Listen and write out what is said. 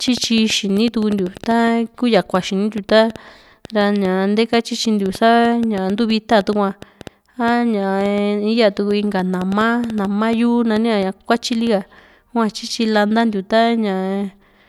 tyityi xini tu´ntiu taku yakua xini ntiu ta ra ñaa ntee ka tityi ntiu sa´ña ntuu vita tu´a ha ñaa iya tuu inka nama nama yuu nania ña kuatyi lika hua tyityi lanta ntiu ta ñaa.